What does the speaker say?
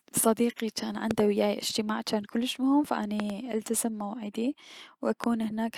صديقي جان عنده وياي اجتماع كلش مهم فاني راح التزم بمواعيدي و اكون هناك